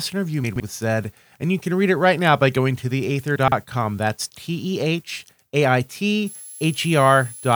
interview made with Zedd, and you can read it right now by going to theaether.com. That's T E H A I T H E R.com.